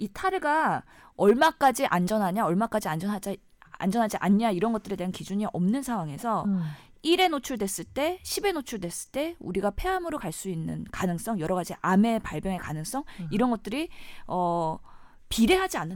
이 타르가 얼마까지 안전하냐, 얼마까지 안전하지 안전하지 않냐 이런 것들에 대한 기준이 없는 상황에서 음. 1에 노출됐을 때, 10에 노출됐을 때 우리가 폐암으로 갈 수 있는 가능성, 여러 가지 암의 발병의 가능성 음. 이런 것들이 어 비례하지